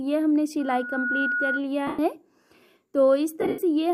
ये हमने सिलाई कंप्लीट कर लिया है तो इस तरह से ये